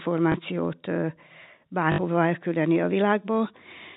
információt bárhova elküldeni a világba.